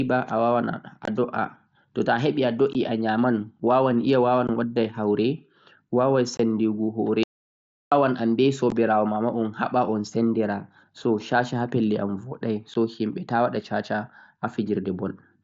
riba awawan bo awaɗa asara. To'a ɗoɗ'e anyamai wawan waddugo haure koh senɗegu hore hakkunɗe